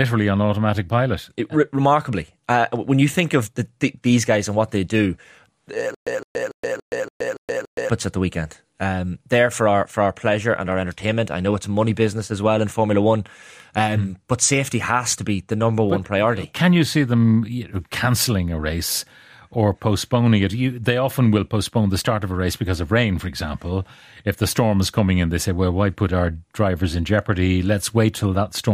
literally on automatic pilot. It, re- remarkably, uh, when you think of the, the, these guys and what they do, uh, puppets at the weekend. Um, there for our for our pleasure and our entertainment. I know it's a money business as well in Formula One, um, mm. but safety has to be the number one priority. Can you see them you know, cancelling a race? or postponing it. You, they often will postpone the start of a race because of rain, for example. If the storm is coming in, they say, well, why put our drivers in jeopardy? Let's wait till that storm